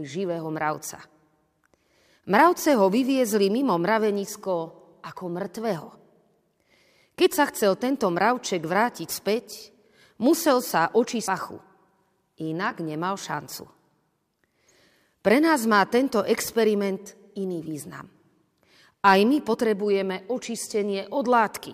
živého mravca. Mravce ho vyviezli mimo mravenisko ako mŕtvého. Keď sa chcel tento mravček vrátiť späť, musel sa očistiť zápachu, inak nemal šancu. Pre nás má tento experiment iný význam. Aj my potrebujeme očistenie od látky,